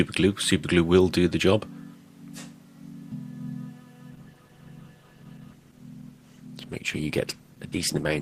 super glue. Super glue will do the job. Just make sure you get a decent amount